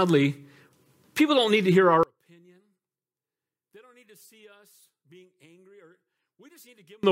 ungodly, People don't need to hear our opinion. They don't need to see us being angry or we just need to give them the